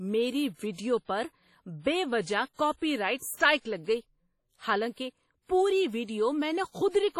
میری ویڈیو پر بے وجہ کاپی رائٹ سٹرائک لگ گئی۔ حالانکہ پوری ویڈیو میں نے خود